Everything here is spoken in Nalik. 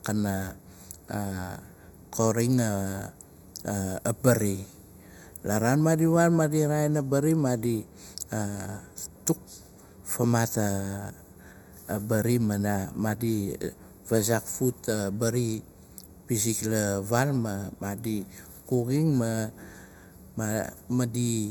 koring a bari. La raan maadi waan maadi rain a bari maadi tuk famat a- a- a bari. Maadi vazaak fut abari pizik lavaal, ma kuxin ma maadi